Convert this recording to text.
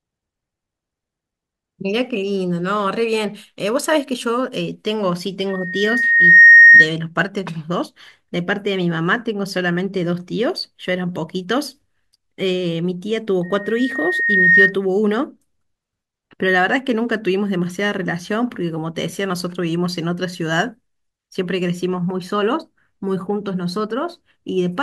Mirá qué lindo, ¿no? Re bien. Eh, vos sabés que yo eh, tengo, sí, tengo tíos y de los partes de los dos. De parte de mi mamá tengo solamente dos tíos, yo eran poquitos. Eh, mi tía tuvo cuatro hijos y mi tío tuvo uno. Pero la verdad es que nunca tuvimos demasiada relación porque, como te decía, nosotros vivimos en otra ciudad, siempre crecimos muy solos, muy juntos nosotros. Y de